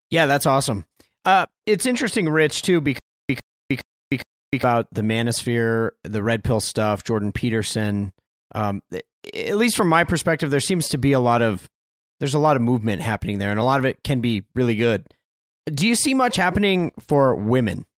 Yeah, that's awesome. Uh, it's interesting, Rich, too, because about the manosphere, the red pill stuff, Jordan Peterson. Um, at least from my perspective, there seems to be a lot of there's a lot of movement happening there, and a lot of it can be really good. Do you see much happening for women